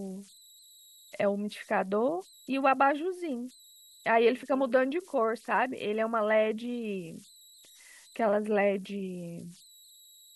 o, é, o umidificador e o abajurzinho. Aí ele fica mudando de cor, sabe? Ele é uma LED, aquelas LED.